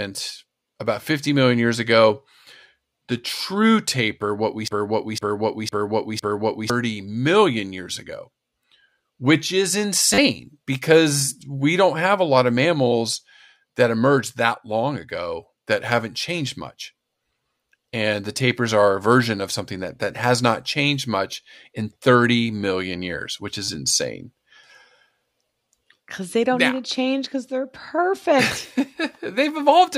ancient about 50 million years ago the true tapir, what we 30 million years ago, which is insane because we don't have a lot of mammals that emerged that long ago that haven't changed much. And the tapirs are a version of something that, that has not changed much in 30 million years, which is insane. Because they don't now, need to change because they're perfect. they've evolved